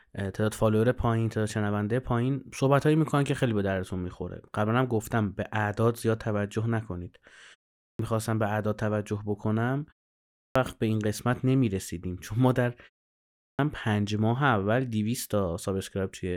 تعداد فالوور پایین تعداد شنونده پایین صحبت هایی میکنن که خیلی به درتون میخوره قبلا هم گفتم به اعداد زیاد توجه نکنید میخواستم به اعداد توجه بکنم هیچ وقت به این قسمت نمیرسیدیم چون ما در فکر کنم پنج ماه اول دیویست تا سابسکرایب توی